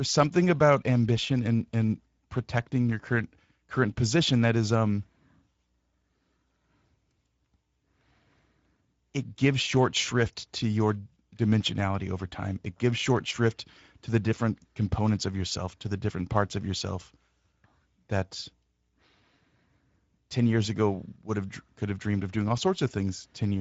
There's something about ambition and, and protecting your current current position that is um it gives short shrift to your dimensionality over time. It gives short shrift to the different components of yourself, to the different parts of yourself that 10 years ago would have could have dreamed of doing all sorts of things 10